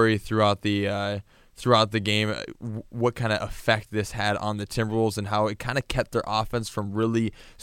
throughout the uh, throughout the game uh, what kind of effect this had on the Timberwolves and how it kind of kept their offense from really